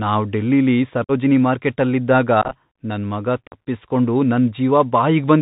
ನಾವ್ ಡೆಲ್ಲಿಲಿ ಸರೋಜಿನಿ ಮಾರ್ಕೆಟ್ಟಲ್ಲಿದ್ದಾಗ ನನ್ ಮಗ ತಪ್ಪಿಸ್ಕೊಂಡು ನಂಗ್ ಜೀವ ಬಾಯಿಗ್